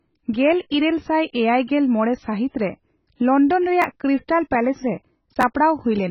ᱜᱮᱞᱤᱨᱟᱹᱞ ᱥᱟᱭ ᱮᱭᱟᱭᱜᱮᱞ ᱢᱚᱲᱮ ᱥᱟᱹᱦᱤᱛᱨᱮ ᱞᱚᱱᱰᱚᱱ ᱨᱮᱭᱟᱜ ᱠᱨᱤᱥᱴᱟᱞ ᱯᱮᱞᱮᱥᱨᱮ ᱥᱟᱯᱲᱟᱣ ᱦᱩᱭᱞᱮᱱᱟ